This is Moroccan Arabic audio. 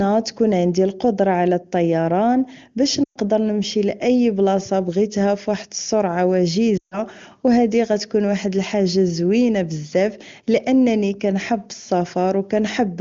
تكون عندي القدره على الطيران باش نقدر نمشي لاي بلاصة بغيتها فواحد السرعه وجيزه وهادي غتكون واحد الحاجه زوينة بزاف لانني كنت احب السفر وكنت نحب